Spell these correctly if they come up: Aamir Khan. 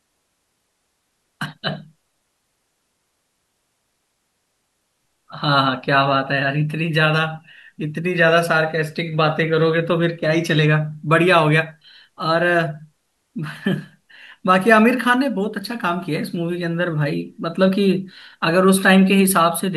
हाँ हाँ क्या बात है यार इतनी ज्यादा इतनी ज्यादा सार्केस्टिक बातें करोगे तो फिर क्या ही चलेगा बढ़िया हो गया और अ, बाकी आमिर खान ने बहुत अच्छा काम किया है इस मूवी के अंदर भाई मतलब कि अगर उस टाइम के हिसाब से